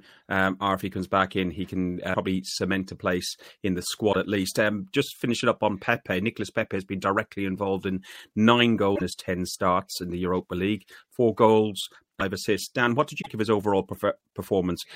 um, or if he comes back in, he can uh, probably cement a place in the squad at least. Um, just finishing up on Pepe, Nicolas Pepe has been directly involved in nine goals his ten starts in the Europa League, four goals five assists. Dan, what did make of his overall performance?